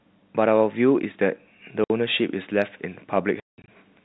but our view is that the ownership is left in public hand